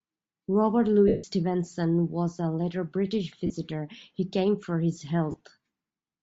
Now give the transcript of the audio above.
Robert Louis Stevenson was a later British visitor who came for his health.